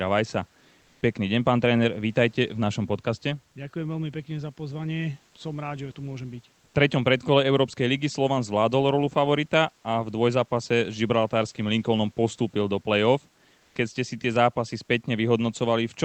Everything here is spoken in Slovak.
Vajsa. Pekný deň, pán tréner, vítajte v našom podcaste. Ďakujem veľmi pekne za pozvanie, som rád, že tu môžem byť. V treťom predkole Európskej ligy Slovan zvládol rolu favorita a v dvojzápase s Gibraltárským Lincolnom postúpil do play-off. Keď ste si tie zápasy spätne vyhodnocovali, v